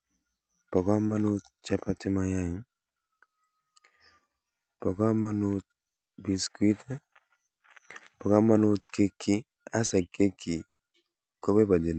po kamanut chapati mayai po kamanut biscuit po kamanut keki hasa keki kobaibochin